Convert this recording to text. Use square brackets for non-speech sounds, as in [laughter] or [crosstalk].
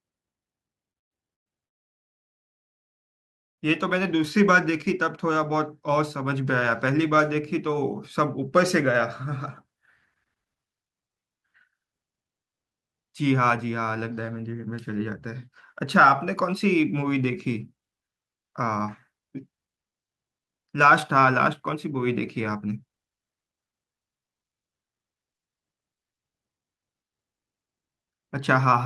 ये तो मैंने दूसरी बार देखी तब थोड़ा बहुत और समझ में आया पहली बार देखी तो सब ऊपर से गया [laughs] जी हाँ जी हाँ अलग डायमेंशन में चले जाते हैं अच्छा आपने कौन सी मूवी देखी आ, लास्ट हाँ लास्ट कौन सी मूवी देखी है आपने अच्छा हाँ